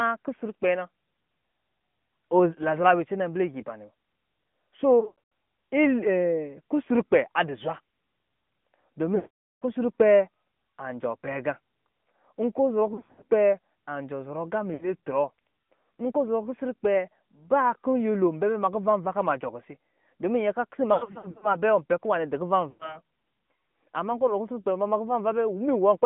kusrukpe ɛ na lazala wicɛna nbakɛ giba nɛ ma so kusrukpɛ adu zwa nkɔ kusru kpɔ asɔ pɔga nkɔ zɔrɔ kusrukpɛ anjɔ zɔrɔ aga miyele ctrɔɔ nkɔ zɔrɔ kusrukpɛ ba kɔ yiyɛ lo anbɔ ma kuvanva ka bɛ majɔ kisi donu myɛ ka pisɛ ama kuvanva majɔ kisi won pɛ kɔ kɔ kuvanro a amɛ nkɔ zɔrɔ kus rukpɛ na nkɔ nyɛ ma kuva nva ma bɛ mi wɔ kpɛlɛ